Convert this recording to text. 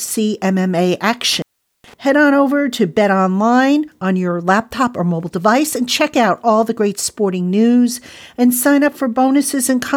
MMA action. Head on over to Bet Online on your laptop or mobile device and check out all the great sporting news and sign up for bonuses and